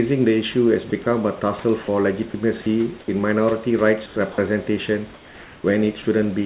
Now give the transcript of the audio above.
raising the issue has become A tussle for legitimacy in minority rights representation when IT shouldn't